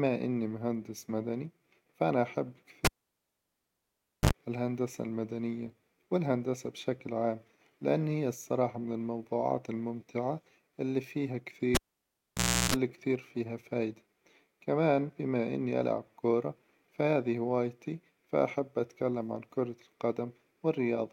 بما إني مهندس مدني فأنا أحب كثير الهندسة المدنية والهندسة بشكل عام، لأن هي الصراحة من الموظوعات الممتعة إللي فيها كثير وإللي كثير فيها فايدة، كمان بما إني ألعب كورة فهذي هوايتي فأحب أتكلم عن كرة القدم والرياظة